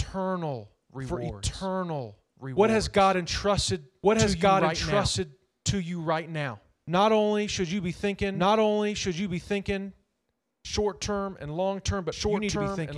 For eternal rewards. What has God entrusted to you right now? Not only should you be thinking short term and